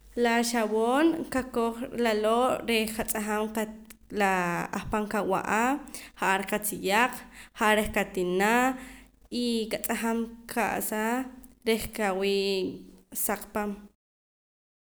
La xaboon qakoj laloo' reh qatz'ajam qa la ahpaq qawa'a ja'ar qatziyaaq ja'ar reh katina y katz'ajam qa'sa reh qawee saq paam